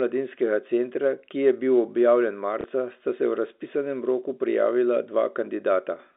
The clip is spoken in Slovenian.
mladinskega centra, ki je bil objavljen marca, sta se v razpisanem roku prijavila dva kandidata.